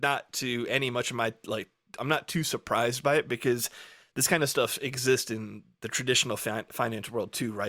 not to any much of my like I'm not too surprised by it because this kind of stuff exists in the traditional financial finance world too, right?